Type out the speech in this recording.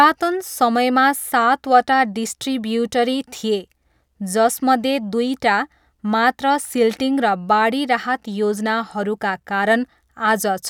पुरातन समयमा सातवटा डिस्ट्रिब्युटरी थिए, जसमध्ये दुइटा मात्र सिल्टिङ र बाढी राहत योजनाहरूका कारण आज